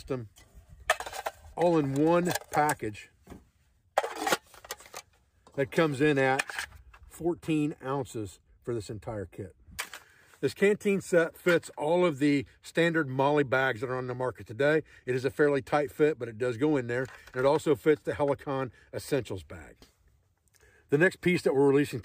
system all in one package that comes in at 14 ounces for this entire kit. This canteen set fits all of the standard MOLLE bags that are on the market today. It is a fairly tight fit, but it does go in there. And it also fits the Helikon Essentials bag. The next piece that we're releasing